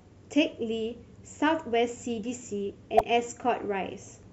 Teck Lee South West C D C and Ascot Rise